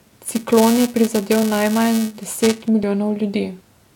Ciklon je prizadel najmanj deset milijonov ljudi.